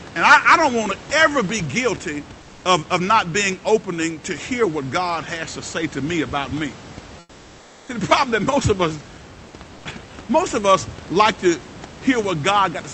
And I, I don't want to ever be guilty of, of not being opening to hear what God has to say to me about me. See, the problem that most of us, most of us like to hear what God got to